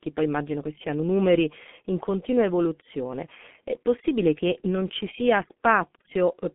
poi immagino che siano numeri in continua evoluzione. È possibile che non ci sia spazio eh,